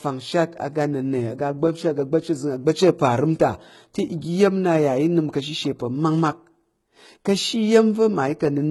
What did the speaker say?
fangshat, aga nna̱nə, aga fangzəngtəng, aga agba̱pchi, aga gba̱pchi aparəm ta, te oga iya̱m nna yà inən kə shishe pa̱ makmak, ka̱ ashe iya̱m va̱ mmayi ka̱ nənəm